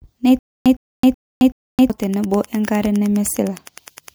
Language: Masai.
otenebo enkare nemesila.